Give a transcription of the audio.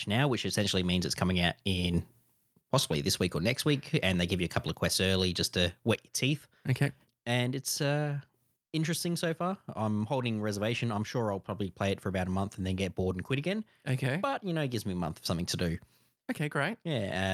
now, which essentially means it's coming out in possibly this week or next week, and they give you a couple of quests early just to wet your teeth. Okay. And it's uh, interesting so far. I'm holding reservation. I'm sure I'll probably play it for about a month and then get bored and quit again. Okay. But, you know, it gives me a month of something to do. Okay, great. Yeah.